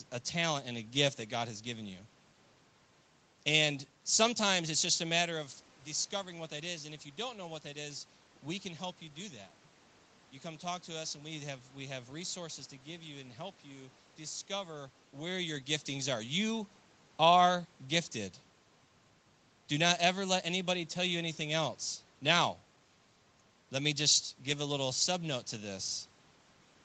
a talent and a gift that God has given you. And sometimes it's just a matter of discovering what that is. And if you don't know what that is, we can help you do that. You come talk to us, and we have, we have resources to give you and help you discover where your giftings are. You are gifted. Do not ever let anybody tell you anything else. Now, let me just give a little subnote to this.